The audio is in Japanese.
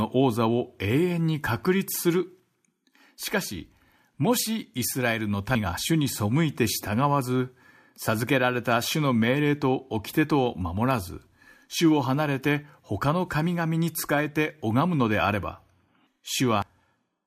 の王座を永遠に確立する。しかし、もしイスラエルの民が主に背いて従わず、授けられた主の命令と掟とを守らず、主を離れて他の神々に仕えて拝むのであれば、主は